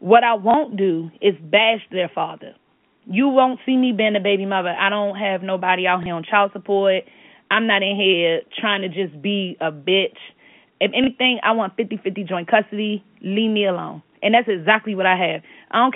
What I won't do is bash their father. You won't see me being a baby mother. I don't have nobody out here on child support. I'm not in here trying to just be a bitch. If anything, I want 50 50 joint custody. Leave me alone. And that's exactly what I have. I don't